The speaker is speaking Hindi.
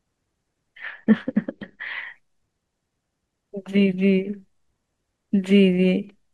जी जी जी जी